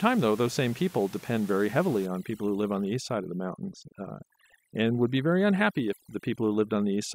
time, though, those same people depend very heavily on people who live on the east side of the mountains. Uh, and would be very unhappy if the people who lived on the east